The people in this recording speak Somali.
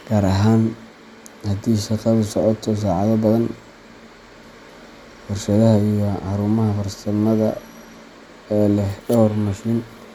gaar ahaan haddii shaqadu socoto saacado badan. Warshadaha iyo xarumaha farsamada ee leh dhowr mashiin